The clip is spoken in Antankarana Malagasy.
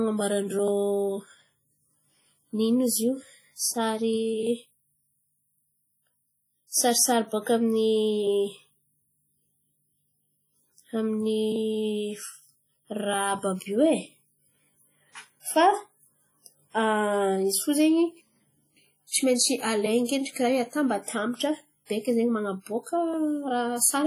fan̈amboaran-drô nino izy io? Sary sarisary bòka amin'ny amin'ny raha àby àby e. Fa izy fo zen̈y tsy maintsy alain̈a akendriky raha io atambatambatra beka zen̈y man̈aboaka raha sary